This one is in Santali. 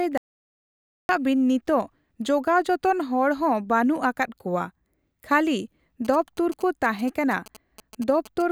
ᱚᱪᱚᱭᱮᱫᱟ ᱥᱟᱵᱠᱟᱜᱵᱮᱱ ᱱᱤᱛᱚᱜ ᱡᱚᱜᱟᱣ ᱡᱚᱛᱚᱱ ᱦᱚᱲᱦᱚᱸ ᱵᱟᱹᱱᱩᱜ ᱟᱠᱟᱫ ᱠᱚᱣᱟ ᱠᱷᱟᱞᱤᱫᱚᱯᱛᱚᱨᱠᱩ ᱛᱟᱦᱮᱸᱠᱟᱱᱟ